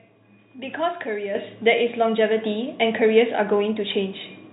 because careers there is longevity and careers are going to change